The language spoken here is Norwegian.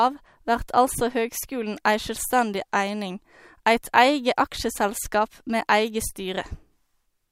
av vert altså høgskulen ei sjølvstendig eining, eit eige aksjeselskap med eige styre.